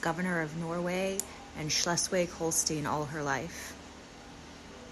Governor of Norway and Schleswig Holstein all her life.